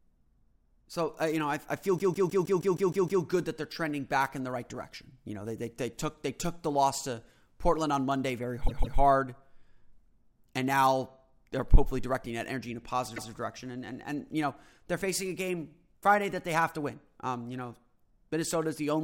so uh, you know, I, I, feel good that they're trending back in the right direction. You know, they, they they took they took the loss to Portland on Monday very hard, and now they're hopefully directing that energy in a positive direction. And and and you know, they're facing a game Friday that they have to win. Um, you know, Minnesota is the